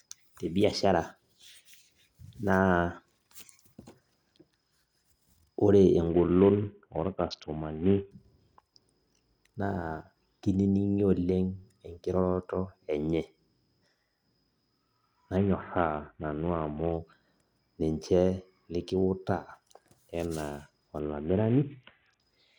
tebiashara na ore engolon orkastomani na kininingi oleng na kanyoraa nanu amu ninche likikutaa anaa olamirani